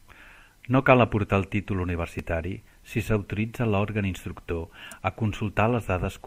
No cal aportar el títol universitari si s'autoritza l'òrgan instructor a consultar les dades